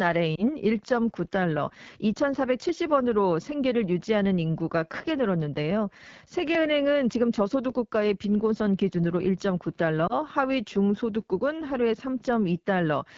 아래인 1.9달러, 2,470 80원으로 생계를 유지하는 인구가 크게 늘었는데요. 세계은행은 지금 저소득 국가의 빈곤선 기준으로 1.9달러, 하위 중소득국은 하루에 3.2달러,